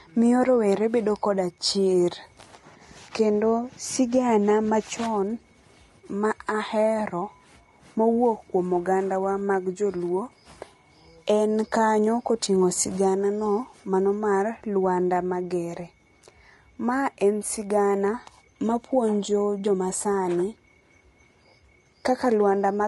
miyo rowere bedo koda chir. Kendo, sigana machon ma ahero mowuok kuom oganda wa mag joluo en kanyo koting'o sigana no mano mar Lwanda Magere. Ma en sigana mapuonjo joma sani kaka Lwanda